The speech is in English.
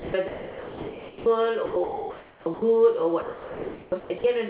whether evil or good or what because at the end of the